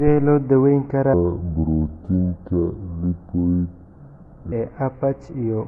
loo daweyn karaa borotiinka lipoid ee Urbach iyo